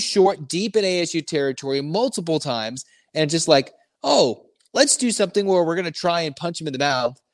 short, deep in ASU territory multiple times, and just like, oh, let's do something where we're going to try and punch him in the mouth,